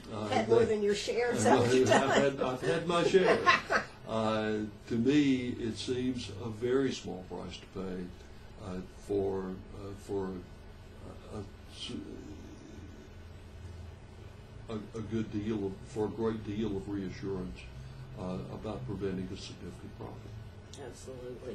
uh, had more that, than your share. I've, had, I've had my share. Uh, to me, it seems a very small price to pay uh, for uh, for a, a, good deal of, for a great deal of reassurance uh, about preventing a significant profit. Absolutely.